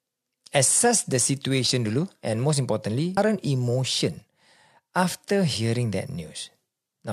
Assess the situation dulu and most importantly, current emotion after hearing that news. Now,